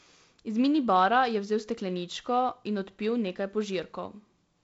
Iz mini bara je vzel stekleničko in odpil nekaj požirkov.